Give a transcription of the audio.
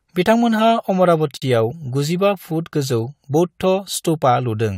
बिथांमोनहा अमरावतियाव 95 फुट गोजौ बौद्ध स्तुपा लुदों।